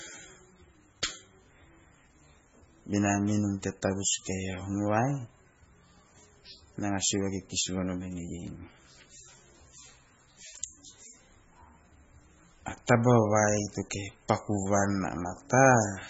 Ena min nom te tavus te honovai, nana suva na kikis va nom ei nu. A tavavai toke paku vana mata,